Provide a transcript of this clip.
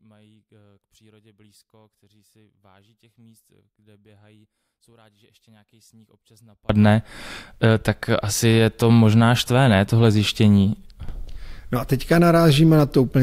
mají eh, k přírodě blízko, kteří si váží těch míst, eh, kde běhají, jsou rádi, že ještě nějaký sníh občas napadne, eh, tak asi je to možná štvé, ne, tohle zjištění. No a teďka narážíme na to úplně